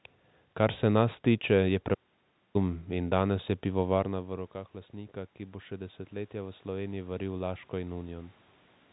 Kar se nas tiče, je razum in danes je pivovarna v rokah lastnika, ki bo še desetletja v Sloveniji varil laško in union.